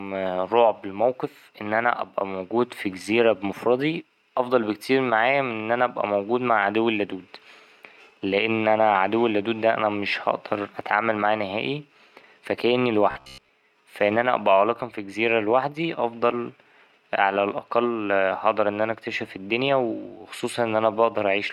رعب الموقف إن أنا أبقى موجود في جزيرة بمفردي أفضل بكتير معايا من إن أنا أبقى موجود مع عدوي اللدود، لأن أنا عدوي اللدود ده أنا مش هقدر أتعامل معاه نهائي فا كأني لوحدي فا إن أنا أبقى عالقا في جزيرة لوحدي أفضل على الأقل هقدر إن أنا أكتشف الدنيا و خصوصا إن أنا بقدر أعيش